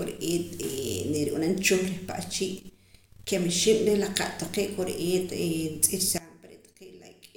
kore'eet nirib'anam chuh reh pan achii' kimixib' reh la qa' taqee' kore'eet ntz'iirsaam pa reh taqee' la k'ih